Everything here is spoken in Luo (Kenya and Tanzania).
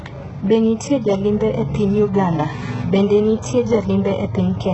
Be nitie jalimbe e piny Uganda, bende nitie jalimbe e piny